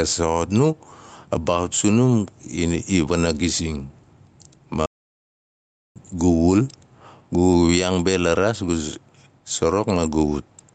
soxot nu, a baaxut sunum i- iwana gizing. Ma gu wul, gu wiyaang be la raas gu suruk ma gu ut.